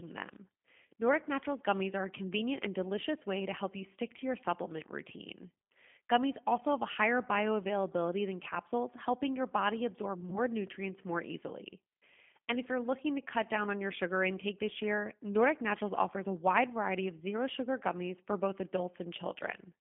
them. Nordic Naturals gummies are a convenient and delicious way to help you stick to your supplement routine. Gummies also have a higher bioavailability than capsules, helping your body absorb more nutrients more easily. And if you're looking to cut down on your sugar intake this year, Nordic Naturals offers a wide variety of zero sugar gummies for both adults and children.